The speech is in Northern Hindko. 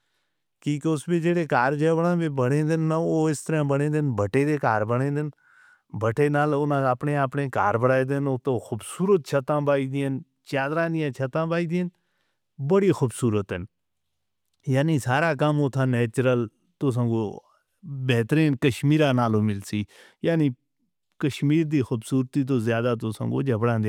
کیکوس بھی جڑے کار جابران بھی بنے دننا او اس طرح بنے دن بٹے دے کار بنے دن بٹے نالو اونا اپنے اپنے کار بنائے دن او تو خوبصورت چھتاں بائی دیئے چادرانی ہیں چھتاں بائی دیئے بڑی خوبصورت ہیں یعنی سارا کام اوتھا نیچرل توسن کو بہترین کشمیرا نالو ملسی یعنی کشمیری دی خوبصورتی تو زیادہ توسن کو جابران دی